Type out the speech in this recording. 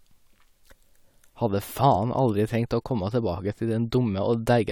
Hadde faen aldri tenkt å komma tilbake til den dumme og deigete